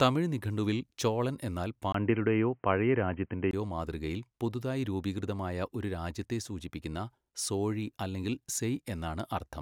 തമിഴ് നിഘണ്ടുവിൽ ചോളൻ എന്നാൽ പാണ്ഡ്യരുടെയോ പഴയ രാജ്യത്തിന്റെയോ മാതൃകയിൽ പുതുതായി രൂപീകൃതമായ ഒരു രാജ്യത്തെ സൂചിപ്പിക്കുന്ന സോഴി അല്ലെങ്കിൽ സെയ് എന്നാണ് അർത്ഥം.